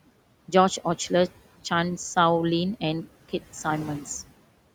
George Oehlers Chan Sow Lin and Keith Simmons